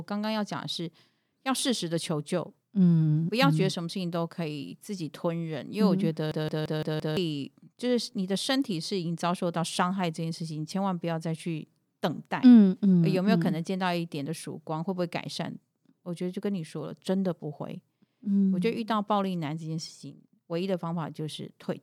刚刚要讲的是。要适时的求救，嗯，不要觉得什么事情都可以自己吞忍，因为我觉得被，就是你的身体是已经遭受到伤害这件事情，千万不要再去等待，嗯嗯，有没有可能见到一点的曙光？会不会改善？我觉得就跟你说了，真的不会。嗯，我觉得遇到暴力男这件事情，唯一的方法就是退